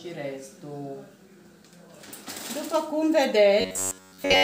și restul. După cum vedeți, fierbe